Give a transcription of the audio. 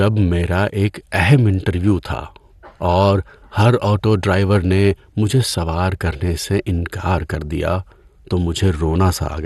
جب میرا ایک اہم انٹرویو تھا اور ہر آٹو ڈرائیور نے مجھے سوار کرنے سے انکار کر دیا تو مجھے رونا سا آ